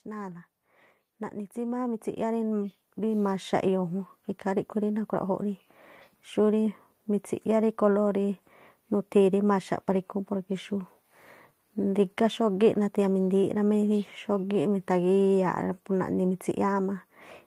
naꞌni tsímáá mitsiꞌyá rí mam- maxaꞌ- eyo̱o̱ jun, ikhaa riꞌkhui̱ ri nakhruaꞌjo̱ꞌ rí xúrí mitsiꞌyá rí kolor ri nuthii̱ ri maxaꞌ para ikhúúnꞌ porque xú rigá xógíꞌ nathiamíndííꞌ rá mí rí xógíꞌ mitha̱gíyáa̱ꞌ rá, pú naꞌni mitsiꞌyáá má